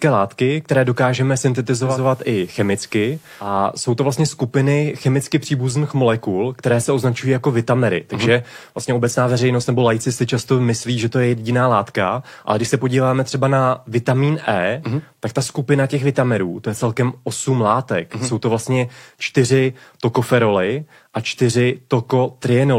látky, které dokážeme syntetizovat i chemicky a jsou to vlastně skupiny chemicky příbuzných molekul, které se označují jako vitamery. Mhm. Takže mm-hmm. vlastně obecná veřejnost nebo lajci si často myslí, že to je jediná látka, ale když se podíváme třeba na vitamin E, mm-hmm. tak ta skupina těch vitamerů, to je celkem 8 látek. Mm-hmm. Jsou to vlastně čtyři tokoferoly a čtyři tokotrienoly.